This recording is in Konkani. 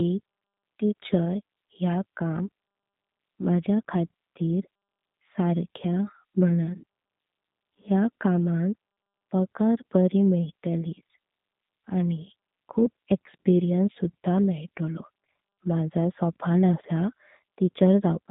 टीचर ये काम माझ्या। खातीर सर्खें म्हणून या कमान पगार बारी मळ्टालीच आनी। खूप एक्स्पीरियन्स सुद्धां मळ्टलो माझे सोपन आसां टीचर